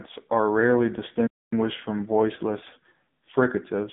are rarely distinguished from voiceless fricatives.